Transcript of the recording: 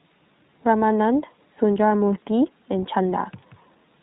Ramanand Sundramoorthy and Chanda